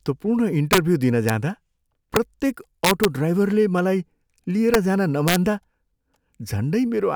महत्त्वपूर्ण इन्टर्भ्यु दिन जाँदा प्रत्येक अटो ड्राइभरले मलाई लिन लिएर जान नमान्दा झन्डै मेरो